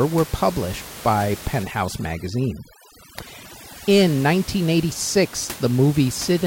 were published by Penthouse magazine. In 1986, the movie Sid